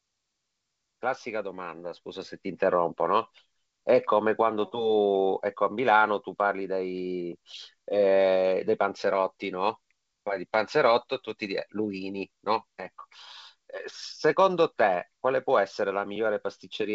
Classica domanda, scusa se ti interrompo, no? È come quando tu, ecco, a Milano tu parli dei, eh, dei panzerotti, no? Parli di panzerotto e tutti di eh, Luini, no? Ecco. Eh, Secondo te, quale può essere la migliore pasticceria